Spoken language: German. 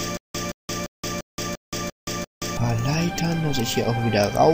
paar Leitern, dass ich hier auch wieder